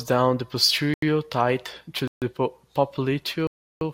down the posterior thigh to the popliteal